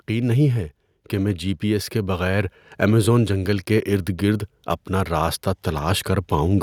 یقین نہیں ہے کہ میں جی پی ایس کے بغیر ایمیزون جنگل کے ارد گرد اپنا راستہ تلاش کر پاؤں